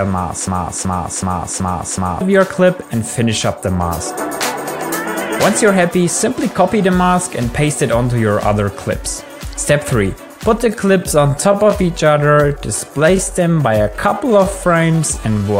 mask of your clip and finish up the mask. Once you're happy, simply copy the mask and paste it onto your other clips. Step 3. Put the clips on top of each other, displace them by a couple of frames and